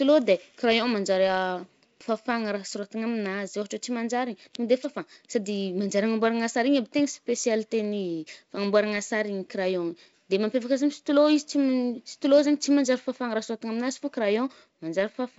stylo de crayon manjary fafagna raha soratgny aminazy. Ôhatra tsy manjary i, to de fafà, sady i agnamboàragna sary igny aby tegna spécialté-ny amboàragna sary igny crayon i. De mampiavaka azy amy stylo, izy tsy stylo zaigny tsy manjary fafagna raha soratagna aminazy fô crayon, manjary